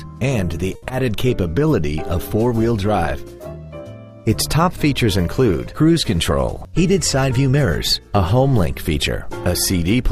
and the added capability of four-wheel drive. Its top features include cruise control, heated side view mirrors, a home link feature, a CD